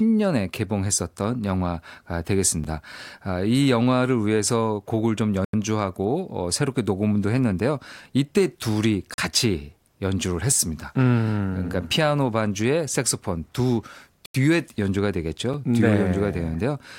개봉했었던 영화가 되겠습니다. 아, 이 영화를 위해서 곡을 좀 연주하고 어, 새롭게 녹음도 했는데요. 이때 둘이 같이 연주를 했습니다. 음. 그러니까 피아노 반주에 색소폰 두 듀엣 연주가 되겠죠. 듀엣 네. 연주가 되는데요.